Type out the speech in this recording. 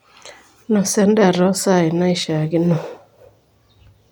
nosa endaa too saai naaishaakino